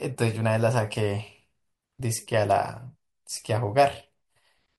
Entonces yo una vez la saqué, dizque a la, dizque a jugar,